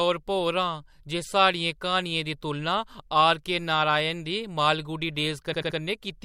डौर-भौर आं जे साढ़ियें क्हानियें दी तुलना आर. के. नारायण दी मालगुडी डेज़ कन्नै कीती